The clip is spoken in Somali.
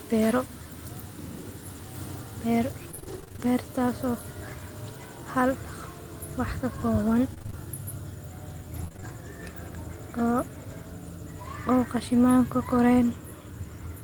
beero, beertaas oo hal wax kakooban, oo qashimaan kokoreen,